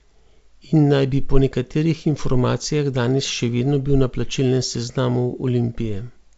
In naj bi po nekaterih informacijah danes še vedno bil na plačilnem seznamu Olimpije.